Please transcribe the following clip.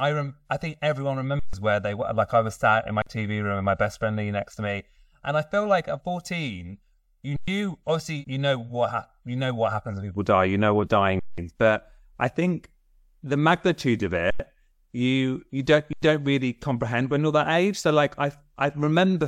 I rem- I think everyone remembers where they were. Like I was sat in my TV room, and my best friend Lee next to me, and I feel like at fourteen, you knew obviously you know what ha- you know what happens when people die. You know what dying means, but I think the magnitude of it you you don't you don't really comprehend when you're that age. So like I I remember